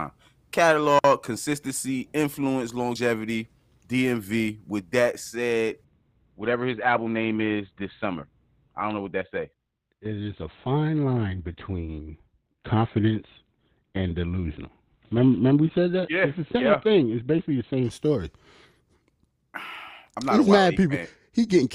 catalog, consistency, influence, longevity, DMV. With that said, whatever his album name is this summer, I don't know what that say. It is a fine line between confidence and delusional. Remember, remember we said that? Yeah. It's the same yeah. thing. It's basically the same story. I'm not a mad people. Fan. He getting